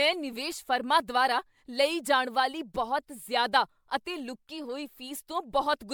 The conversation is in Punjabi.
ਨਿਵੇਸ਼ ਫਰਮਾਂ ਦੁਆਰਾ ਲਈ ਜਾਨ ਵਾਲੀ ਬਹੁਤ ਜ਼ਿਆਦਾ ਅਤੇ ਲੁਕੀ ਹੋਈ ਫੀਸ ਤੋਂ ਬਹੁਤ